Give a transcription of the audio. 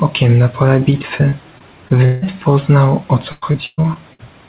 okiem na pole bitwy, wnet poznał o co chodziło."